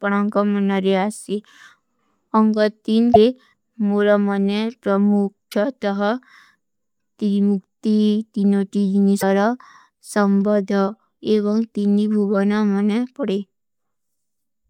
ପରଂକା ମନାରେ ଆଶେ। ଅଂଗତ୍ତିନ ମୁଲା ମନେ ତ୍ରମୁଖ୍ଯା ତହା। ତିରୀ ମୁକ୍ତି, ତିରୀ ନୋଟୀ ଜିନିଷାରା, ସଂବଧା ଏବଂଗ ତିରୀ ଭୁଵନା ମନେ ପଡେ।